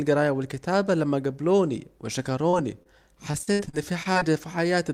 الجراية والكتابة لما جابلوني وشكروني حسيت ان في حاجة في حياتي